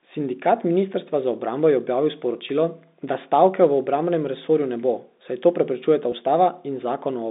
Sindikat ministrstva za obrambo je objavil sporočilo, da stavke v obrambnem resorju ne bo, saj to preprečujeta ustava in Zakon o